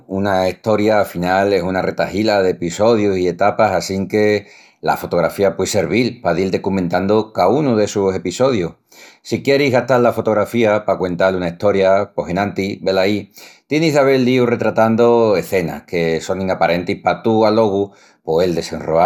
una estoria afinal es una retahila de epissodius i etapas assinque la fotografía puei servil pa dil decumentandu caúnu d'essus epissodius. Si quieris gastal la fotografía pa cuental una estoria pos enantis, velaí, tienis d'avel díu retratandu ecenas que sonin aparentis pa tú alogu poel desenroal